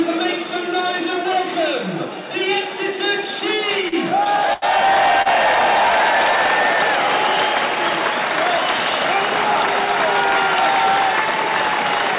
to make some noise and welcome the Exeter Chiefs!